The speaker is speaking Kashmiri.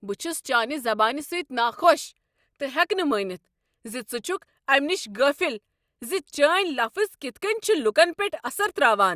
بہٕ چھُس چانہِ زبانہِ سۭتۍ ناخۄش تہٕ ہٮ۪كہٕ نہٕ مٲنِتھ ز ژٕ چھُكھ امہِ نش غٲفِل ز چٲنۍ لفظ كِتھ كٔنۍ چھِ لوٗكن پٮ۪ٹھ اثر تراوان۔